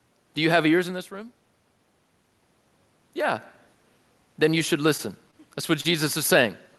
Do you have ears in this room? Yeah. Then you should listen. That's what Jesus is saying.